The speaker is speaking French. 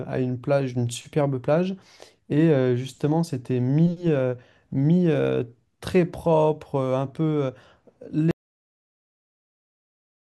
à une plage, une superbe plage. Et euh, justement, c'était mis, euh, mis euh, très propre, euh, un peu euh, légèrement